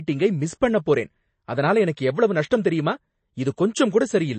மீட்டிங்கை மிஸ் பண்ணப் போறேன், அதனால எனக்கு எவ்வளவு நஷ்டம் தெரியுமா? இது கொஞ்சம் கூட சரியில்லை.